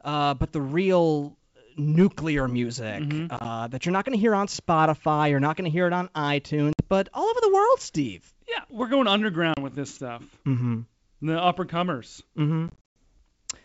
uh, but the real nuclear music mm-hmm. uh, that you're not going to hear on Spotify. You're not going to hear it on iTunes, but all over the world, Steve. Yeah, we're going underground with this stuff. Mm-hmm. The upper comers. Mm-hmm.